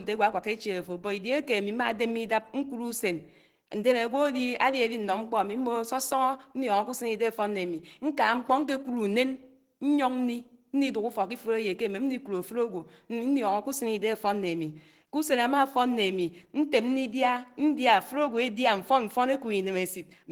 nté ógwágwáká échiéd áfò, bót ìdiéké ámi mmá démé ìdáb ñkud ùsén, ndién ágwo ári áriárino mkpó ámi mmò sòsòñó míoñó ƙùsénidé áfòn nné ámi ñká mkpó ñkékùd ùnén ñýon̄ nni, nni dùk ùfók ƙifuré yé ké émem nnikud áfurògwò ámi nníoñó ƙùsénídé áfón nné mi ƙùsén ámáfón nné ámj ngém nìdìá ndiá áfurògwò édiá mfónmfón ékòb ìnémésit